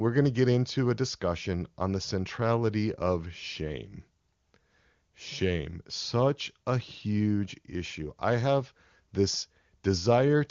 we're going to get into a discussion on the centrality of shame. Shame, such a huge issue. I have this desire